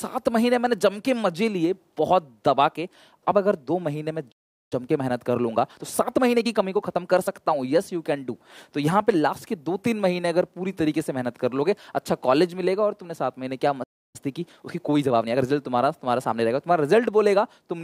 सात महीने मैंने जम के मजे लिए बहुत दबा के अब अगर दो महीने में जम के मेहनत कर लूंगा तो सात महीने की कमी को खत्म कर सकता हूँ यस यू कैन डू तो यहाँ पे लास्ट के दो तीन महीने अगर पूरी तरीके से मेहनत कर लोगे अच्छा कॉलेज मिलेगा और तुमने सात महीने क्या मस्ती की उसकी कोई जवाब नहीं अगर रिजल्ट तुम्हारा तुम्हारा सामने रहेगा तुम्हारा रिजल्ट बोलेगा तुम